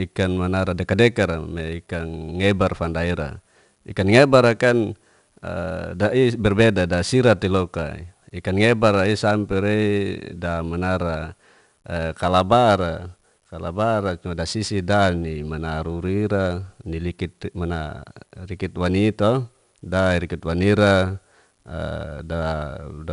manara deka-dekara ikang ngebar fanda ira. Ikan ngebara kan dais berbedara dasira te loka, ikan ngebara'i sampe rei damanara kalabar'a cuma dasisidan'i manarura ira nirikit' mana rikit wani'i to darikit wani'i ra dawei-dawei